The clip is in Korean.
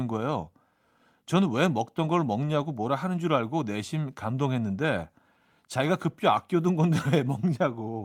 거예요. 저는 왜 먹던 걸 먹냐고 뭐라 하는 줄 알고 내심 감동했는데 자기가 그 뼈 아껴둔 건데 왜 먹냐고